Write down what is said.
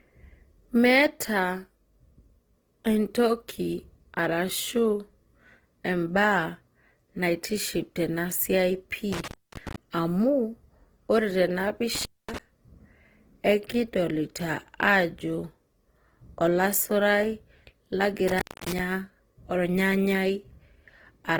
Meeta entoki arashu embaa naitiship tena siai pii amu ore tena pisha ekidolita aajoo olasurai lagira ornyanyai